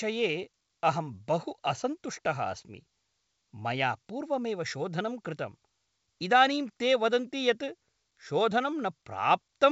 विषये अहं बहु असन्तुष्टः अस्मि, मया पूर्वमेव शोधनं कृतं, इदानीं ते वदन्ति यत् शोधनं न प्राप्तम्